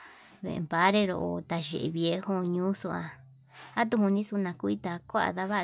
vee parero taxhi viejo ñuuxua, atuni xuu ndakuita kua ndavaxu